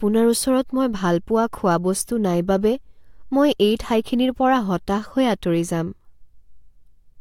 আপোনাৰ ওচৰত মই ভাল পোৱা খোৱা বস্তু নাই বাবে মই এই ঠাইখিনিৰ পৰা হতাশ হৈ আঁতৰি যাম৷